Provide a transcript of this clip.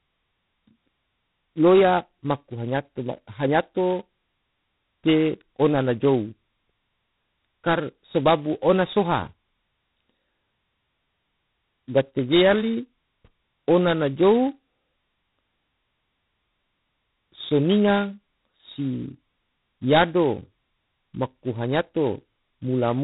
loya maku hanyato hanyato te ona na jou kar sebabu ona soha gate ge yali ona na jou soninga si yado maku hanyato mulu